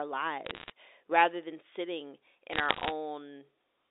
lives rather than sitting in our own